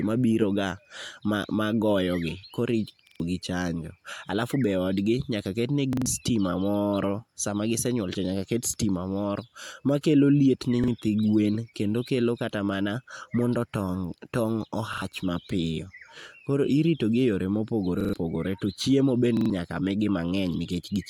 mabiroga magoyogi koro ichwogi chanjo. Alafu be odgi nyaka ketnegi stima moro, sama gisenyuol to nyaka ket stima moro makelo liet ni nyithi gwen kendo kelo kata mana mondo tong' o hatch mapiyo. Koro iritogi e yore mopogore opogore to chiemo bende nyaka migi mang'eny nikech